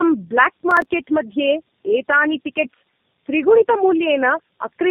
black market मध्ये एतानि tickets त्रिगुणितमूल्येन